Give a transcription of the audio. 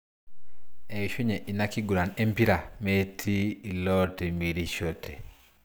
Eishunye ina kiguran e mpira metii ilooyimirishote.